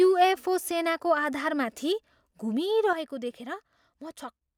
UFO सेनाको आधारमाथि घुमिरहेको देखेर म छक्क